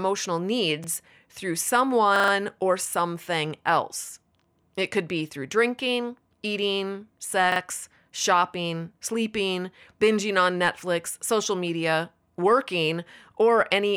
emotional needs through someone or something else. It could be through drinking, eating, sex, shopping, sleeping, binging on Netflix, social media, working, or any